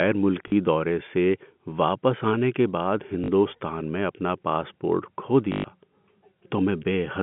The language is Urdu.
غیر ملکی دورے سے واپس آنے کے بعد ہندوستان میں اپنا پاسپورٹ کھو دیا تو میں بے